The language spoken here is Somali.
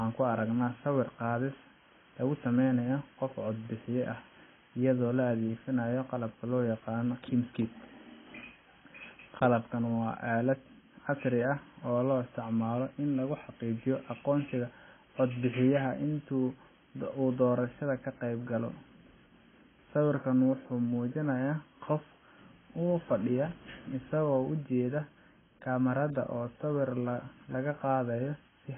waxaan ku aragnaa sawir qaadis lagu sameynayo qof cod bixiye ah iyadoo la adeegsanayo qalabka loo yaqaan KIMS Kit. Qalabkan waa aalad casri ah oo loo isticmaalo in lagu xaqiijiyo aqoonsiga cod bixiyaha inta uu doorashada ka qaybgalayo. Sawirkan waxa uu muujinayaa qofka oo fadhiya, isagoo u jeeda kamaradda oo sawirka laga qaadayo si